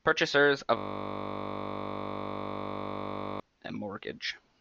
Purchasers of a mortgage.